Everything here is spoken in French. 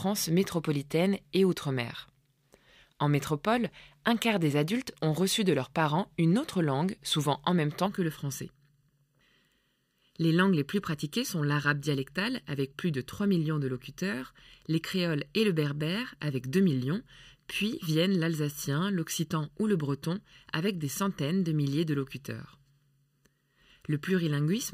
France métropolitaine et outre-mer. En métropole, un quart des adultes ont reçu de leurs parents une autre langue, souvent en même temps que le français. Les langues les plus pratiquées sont l'arabe dialectal avec plus de 3 millions de locuteurs, les créoles et le berbère avec 2 millions, puis viennent l'alsacien, l'occitan ou le breton avec des centaines de milliers de locuteurs. Le plurilinguisme